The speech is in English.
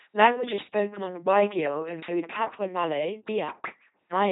Languages spoken on Waigeo include Papuan Malay, Biak,